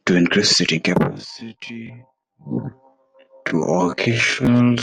To increase seating capacity two occasional